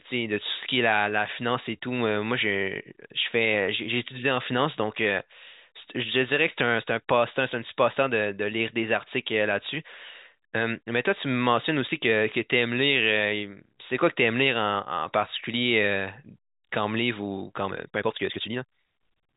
tu sais, de tout ce qui est la, la finance et tout. Euh, moi, je, je fais, j'ai j'ai étudié en finance, donc euh, c'est- je dirais que c'est un, c'est un passe-temps, c'est un petit passe-temps de, de lire des articles euh, là-dessus. Euh, mais toi, tu me mentionnes aussi que, que tu aimes lire. euh, c'est quoi que tu aimes lire en, en particulier euh, comme livre ou comme euh, peu importe ce que, ce que tu lis là?